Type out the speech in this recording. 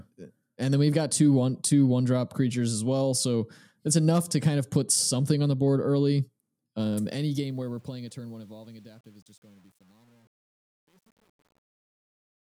and then we've got two one two one drop creatures as well. So it's enough to kind of put something on the board early. Um, any game where we're playing a turn one evolving adaptive is just going to be phenomenal. Basically, and if we're on the play, I think this deck